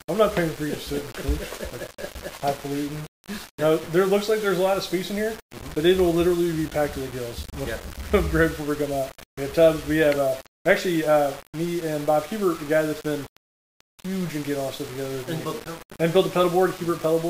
I'm not paying for you to sit and cook like highfalutin. No, there looks like there's a lot of space in here, mm -hmm. but it will literally be packed to the gills. Yeah. right before we come out, we have tubs. We have uh, actually uh, me and Bob Hubert, the guy that's been huge in getting all stuff together. And build a pedal board. And build a pedal board, Hubert pedal